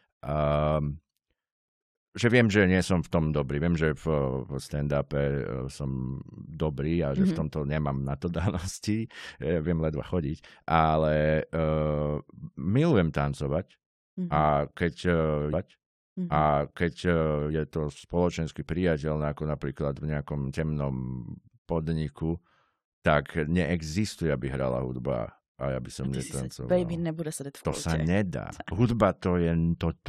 Um, že viem, že nie som v tom dobrý. Viem, že v, v stand-upe e, som dobrý a že mm-hmm. v mhm. tomto nemám na to danosti. E, viem ledva chodiť. Ale uh, milujem tancovať. Mm-hmm. A mhm. keď uh, je to spoločensky priateľné, ako napríklad v nejakom temnom podniku, tak neexistuje, aby hrala hudba a ja by som netancoval. Baby, nebude sa To sa nedá. Hudba to je, to, to